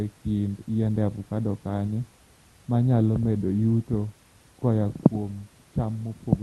e kind yiende avokado kanyo manyalo medo yuto koya kuom cham mopogore